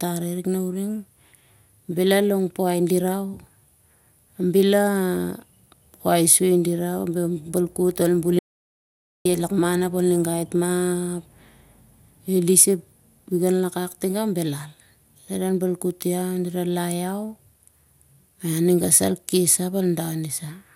tari arik nah uring, bel a long puai dirau. ap bel a puai soi dirau oh al balkut ap al ninga itmah, belal.